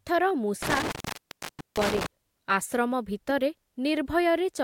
ଏଥର ମୂଷା ଆଶ୍ରମ ଭିତରେ ନିର୍ଭୟରେ